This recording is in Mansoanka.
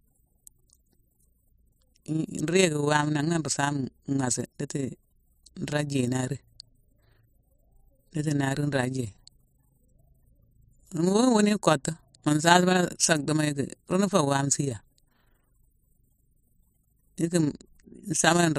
ru yick waame, nan na ru saame massé ndhiti ru la jéye naari; ndhiti naari nra jéye. Mbhughune wuni ikottu, mu nsasima la-sa dhimo yické runu fé nwame siya, yicki-m-nsama